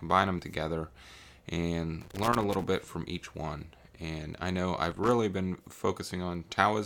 combine them together and learn a little bit from each one. And I know I've really been focusing on Taoism